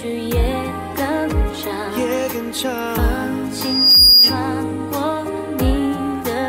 夜更长。